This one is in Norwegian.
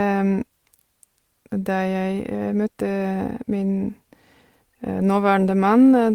Da jeg møtte min nåværende mann,